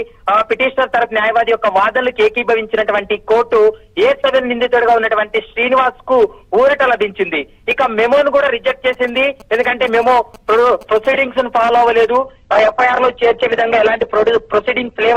petitioner తరపు న్యాయవాది యొక్క వాదనలకు ఏకీభవించినటువంటి కోర్టు ఏ సెవెన్ నిందితుడిగా ఉన్నటువంటి శ్రీనివాస్ కు ఊరట లభించింది ఇక మెమోను కూడా రిజెక్ట్ చేసింది ఎందుకంటే మెమో ప్రొసీడింగ్స్ ఫాలో అవ్వలేదు ఎఫ్ఐఆర్ లో చేర్చే విధంగా ఎలాంటి ప్రొసీడింగ్స్